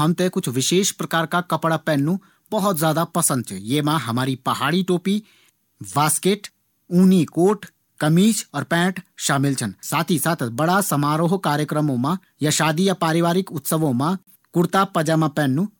हम थें कुछ विशेष प्रकार का कपड़ा पहनणु पसंद च। ये मा हमारी पहाड़ी टोपी, बास्केट, ऊँनी कोट, कमीज और पैंट शामिल छन। और शादी ब्याह या परिवारिक उत्सवों जना बड़ा समरोहों मा कुर्ता पैजामा पहनणु